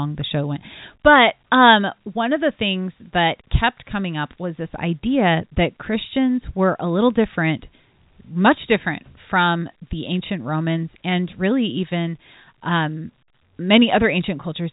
the show went. But um, one of the things that kept coming up was this idea that Christians were a little different, much different from the ancient Romans and really even um, many other ancient cultures